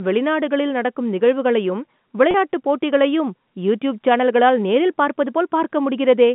வெளிநாடுகளில் நடக்கும் நிகழ்வுகளையும், விளையாட்டு போட்டிகளையும், யூட்யூப் சேனல்களால் நேரில் பார்ப்பதுபோல் பார்க்க முடிகிறதே...